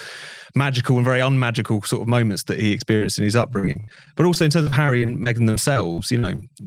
magical and very unmagical sort of moments that he experienced in his upbringing. But also in terms of Harry and Meghan themselves, you know,